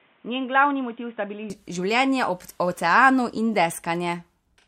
Njen glavni motiv sta bili življenje ob oceanu in deskanje.